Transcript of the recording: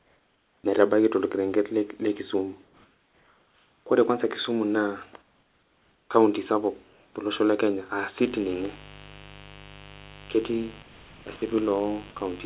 metabaki torkerenge le Kisumu ore kwanza Kisumu naa County sapuk tolosho le Kenya aa city ninye, ketii esipil onkauntini